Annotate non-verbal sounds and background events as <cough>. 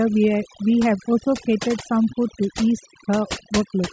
we <unintelligible> we have also catered some food to ease her workload